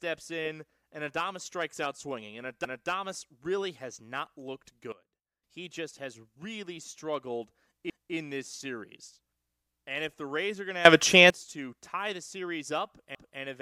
steps in and Adames strikes out swinging. And Adames really has not looked good. He just has really struggled in this series. And if the Rays are going to have a chance to tie the series up and